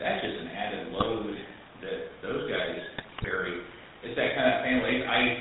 that's just an added load that those guys carry. It's that kind of that families. I